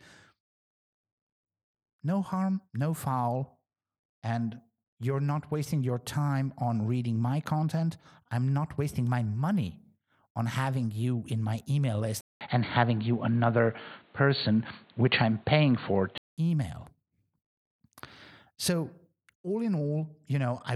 no harm, no foul. And you're not wasting your time on reading my content. I'm not wasting my money on having you in my email list and having you another person which I'm paying for to email. So, all in all, you know, I